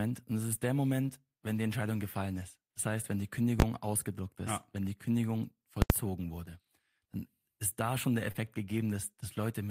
Moment. Und es ist der Moment, wenn die Entscheidung gefallen ist. Das heißt, wenn die Kündigung ausgedruckt ist, ja. wenn die Kündigung vollzogen wurde, dann ist da schon der Effekt gegeben, dass, dass Leute